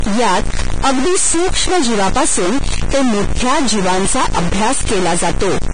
यात अगदि सूक्ष्म जिवापासुन ते मोठ़या जिवांचा अभ्यास केला जातो.